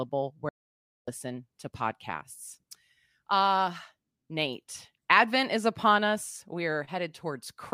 available wherever listen to podcasts. Uh, Nate, Advent is upon us. We're headed towards